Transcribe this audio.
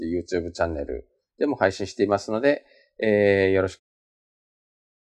YouTube チャンネルでも配信していますので、えー、よろしくお願いいたします。